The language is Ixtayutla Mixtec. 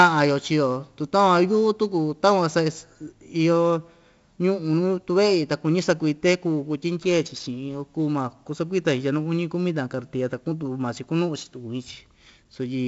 taꞌan‑yo chio tu takuan yuꞌu tuku takuan saꞌi sss iyo ñuꞌu tuveꞌi ta kuñi sakuite kuu kutyindyee‑chi chiꞌin o kuu maa kusakuita‑chi tya nuu uñi kumi taꞌan cartilla ta kunuꞌu‑chi tu kuñi‑chi sutyi